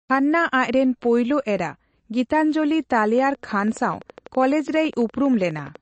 ᱠᱷᱟᱱᱱᱟ ᱟᱡᱨᱮᱱ ᱯᱳᱭᱞᱳ ᱮᱨᱟ ᱜᱤᱛᱟᱧᱡᱚᱞᱤ ᱛᱟᱞᱮᱭᱟᱨ ᱠᱷᱟᱱ ᱥᱟᱣ ᱠᱚᱞᱮᱡᱽ ᱨᱮᱭᱩᱯᱨᱩᱢ ᱞᱮᱱᱟ ᱾